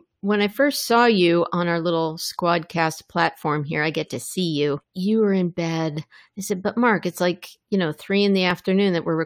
when I first saw you on our little squadcast platform here, I get to see you. You were in bed. I said, But Mark, it's like, you know, three in the afternoon that we're